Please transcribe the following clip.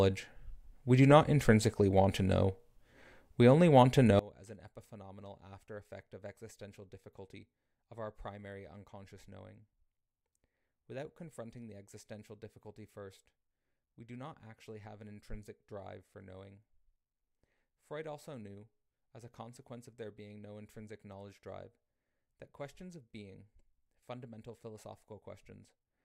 knowledge. We do not intrinsically want to know. We only want to know as an epiphenomenal after effect of existential difficulty of our primary unconscious knowing. Without confronting the existential difficulty first, we do not actually have an intrinsic drive for knowing. Freud also knew, as a consequence of there being no intrinsic knowledge drive, that questions of being, fundamental philosophical questions,